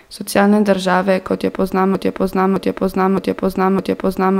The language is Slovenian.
Socialne države, kot jo poznamo